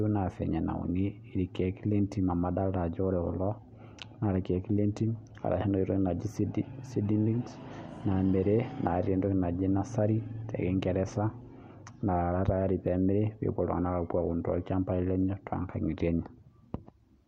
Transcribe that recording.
adolta ajo ore kulo na irkiek lentimi lamiri naara tayari pemiri pepuo ltunganak aum tolchambai lenye